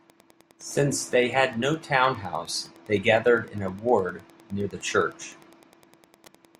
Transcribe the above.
Since they had no Town House, they gathered in a ward near the church.